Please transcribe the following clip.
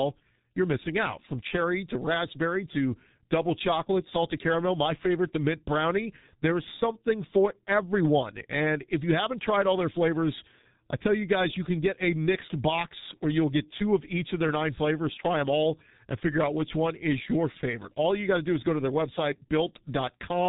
you're missing out. From cherry to raspberry to double chocolate, salted caramel, my favorite, the mint brownie. There is something for everyone. And if you haven't tried all their flavors, I tell you guys, you can get a mixed box where you'll get two of each of their nine flavors, try them all, and figure out which one is your favorite. All you got to do is go to their website, built.com.